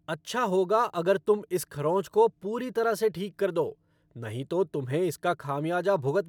अच्छा होगा अगर तुम इस खरोंच को पूरी तरह से ठीक कर दो, नहीं तो तुम्हें इसका खामियाजा भुगतना